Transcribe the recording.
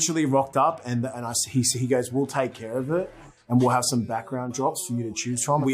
literally rocked up and, and I, he, he goes, we'll take care of it and we'll have some background drops for you to choose from. We